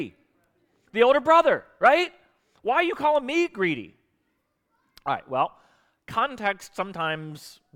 The older brother, right? Why are you calling me greedy? All right, well, context sometimes